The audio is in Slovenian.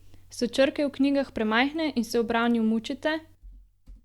So črke v knjigah premajhne in se ob branju mučite?